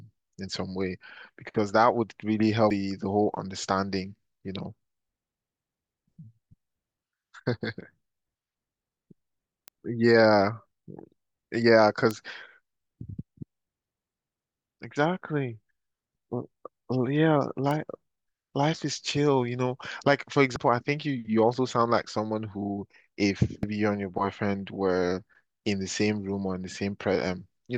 in some way because that would really help the the whole understanding, you know. Yeah. Yeah, 'cause exactly. Well, well, yeah, life life is chill, you know. Like for example, I think you you also sound like someone who, if maybe you and your boyfriend were in the same room or in the same pre um, you